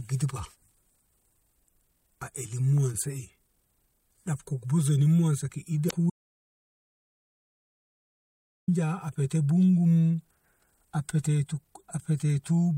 gitba a elin mu wanse dabku buzu eh ki ida kula tinja a fete bumgum a fate a fatetu